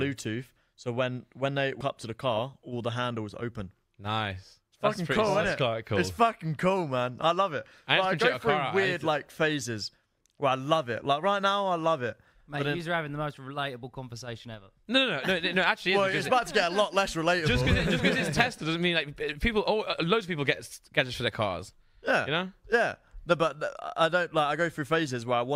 Bluetooth. So when when they when up to the car, all the handles open. Nice. It's that's fucking pretty, cool, that's isn't it? cool. It's fucking cool, man. I love it. I, like, I go through car, weird like phases where I love it. Like right now, I love it. Mate, then, you're having the most relatable conversation ever. No, no, no, no, no actually, well, it's about to get a lot less relatable. Just because it, it's Tesla doesn't mean like people. Oh, loads of people get gadgets for their cars. Yeah. You know? Yeah. No, but I don't like. I go through phases where I want